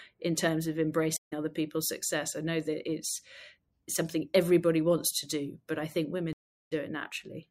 in terms of embracing other people's success. I know that it's something everybody wants to do, but I think women do it naturally.